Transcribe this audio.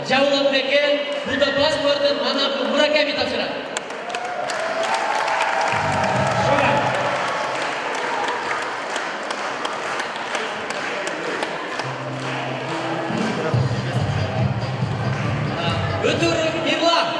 Жаулап Бекен бұлда паспортын Манапы Мураками тапшырады. Өтірік Ирлан,